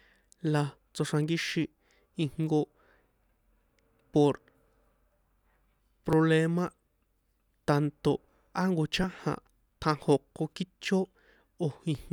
la tsoxrankíxin ijnko por problema tanto á jnko chajan tjájo̱nko kícho o̱ ijnko